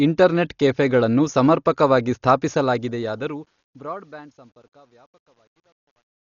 Internet ಕೆಫೆಗಳನ್ನು ಸಮರ್ಪಕವಾಗಿ ಸ್ಥಾಪಿಸಲಾಗಿದೆಯಾದರೂ ಬ್ರಾಡ್ ಬ್ಯಾಂಡ್ ಸಂಪರ್ಕ ವ್ಯಾಪಕವಾಗಿ ಲಭ್ಯವಾಗಿಲ್ಲ.